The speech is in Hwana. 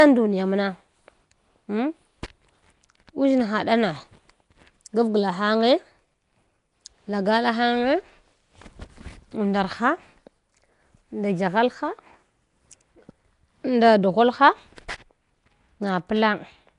duniya mna mi uʒshinhaɗana gawgla hange lagala hange napla